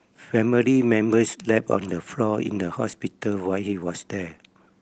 family members slept on the floor in the hospital while he was there